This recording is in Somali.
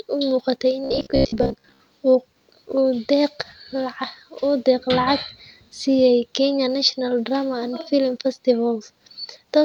u muuqata in Equity Bank uu deeq lacageed siiyay Kenya National Drama and Film Festivals,